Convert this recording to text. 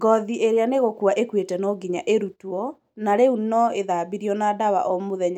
ngothi ĩria nĩ gũkũa ĩkuĩte no nginya ĩrũtwo na rĩu no ithambirio na ndawa o mũthenya